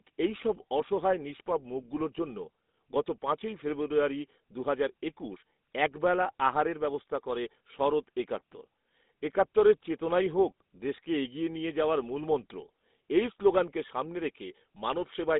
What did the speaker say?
এইসব অসহায় নিষ্পাপ মুখগুলোর জন্য গত পাঁচই ফেব্রুয়ারি, দুহাজার একুশ একবেলা আহারের ব্যবস্থা করে 'শরৎ একাত্তর'। ‘একাত্তরের চেতনাই হোক দেশকে এগিয়ে নিয়ে যাওয়ার মূলমন্ত্র" এই স্লোগানকে সামনে রেখে মানবসেবায়